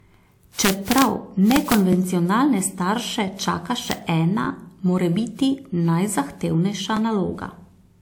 Čeprav nekonvencionalne starše čaka še ena, morebiti najzahtevnejša naloga.